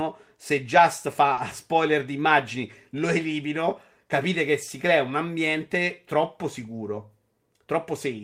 se Just fa spoiler di immagini lo elimino, capite che si crea un ambiente troppo sicuro, troppo safe,